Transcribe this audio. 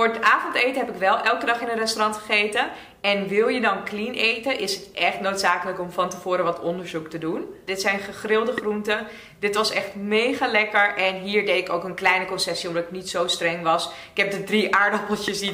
het avondeten heb ik wel elke dag in een restaurant gegeten. En wil je dan clean eten, is het echt noodzakelijk om van tevoren wat onderzoek te doen. Dit zijn gegrilde groenten. Dit was echt mega lekker. En hier deed ik ook een kleine concessie, omdat ik niet zo streng was. Ik heb de drie aardappeltjes die